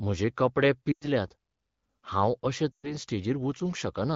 म्हजे कपडे पिंजल्यात. हांव अशे स्टेजीर वचूंक शकना.